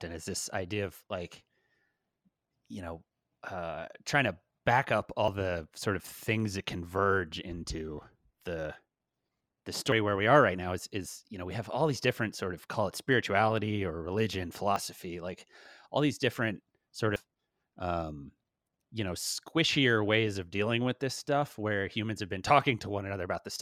is this idea of like, you know, uh, trying to back up all the sort of things that converge into the the story where we are right now is is you know we have all these different sort of call it spirituality or religion philosophy like all these different sort of um you know squishier ways of dealing with this stuff where humans have been talking to one another about this